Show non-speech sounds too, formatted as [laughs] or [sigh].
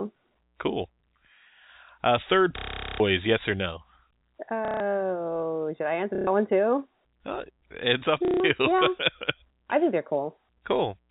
cool. Uh, third toys, yes or no? Oh, should I answer that one too? Uh, it's up yeah, you. yeah. [laughs] I think they're cool. Cool.